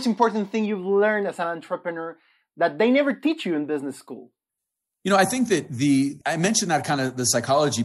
important thing you've learned as an entrepreneur that they never teach you in business school? You know, I think that the I mentioned that kind of the psychology,